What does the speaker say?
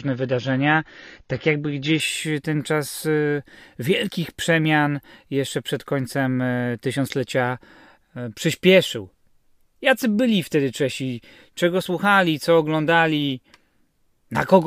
wydarzenia, tak jakby gdzieś ten czas y, wielkich przemian jeszcze przed końcem y, tysiąclecia y, przyspieszył. Jacy byli wtedy Czesi? Czego słuchali, co oglądali, na kogo